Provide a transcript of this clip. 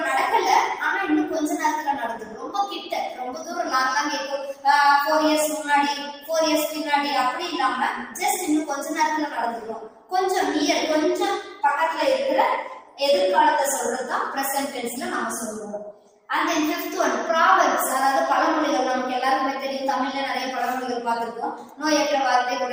நடக்கலை ஆனால் இன்னும் கொஞ்ச நேரத்தில் நடந்துடும் ரொம்ப கிட்ட ரொம்ப தூரம் லாங்லாம் இப்போ ஃபோர் இயர்ஸ் முன்னாடி ஃபோர் இயர்ஸ் பின்னாடி அப்படி இல்லாமல் ஜஸ்ட் இன்னும் கொஞ்ச நேரத்தில் நடந்துடும் கொஞ்சம் நியர் கொஞ்சம் பக்கத்தில் இருக்கிற எதிர்காலத்தை சொல்கிறது தான் ப்ரெசென்ட் டென்ஸில் நம்ம சொல்லுவோம் and then fifth one proverbs அதாவது பழமொழிகள் நமக்கு எல்லாருக்குமே தெரியும் தமிழில் நிறைய பழமொழிகள் பார்த்துருக்கோம் நோயற்ற வார்த்தை